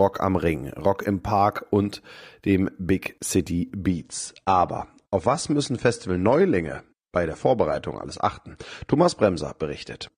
Rock am Ring, Rock im Park und dem Big City Beats. Aber auf was müssen Festival-Neulinge bei der Vorbereitung alles achten. Thomas Bremser berichtet.